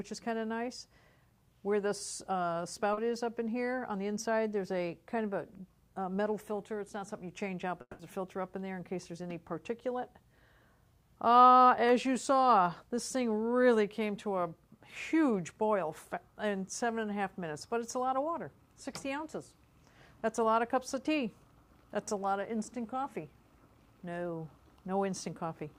which is kind of nice. Where this uh, spout is up in here, on the inside, there's a kind of a uh, metal filter. It's not something you change out, but a filter up in there in case there's any particulate. Uh, as you saw, this thing really came to a huge boil in seven and a half minutes, but it's a lot of water, 60 ounces. That's a lot of cups of tea. That's a lot of instant coffee. No, no instant coffee.